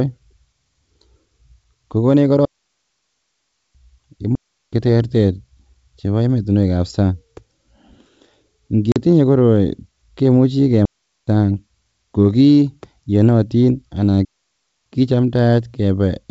kokonech korong cheterter chebo emotinuekab sang, ingitinye koroi kimuche kemanden sang kokiyonotin anan kichamdaat kebee